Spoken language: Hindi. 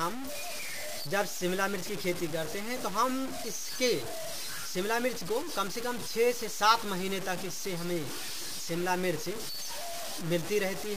हम जब शिमला मिर्च की खेती करते हैं तो हम इसके शिमला मिर्च को कम से कम छः से सात महीने तक इससे हमें शिमला मिर्च मिलती रहती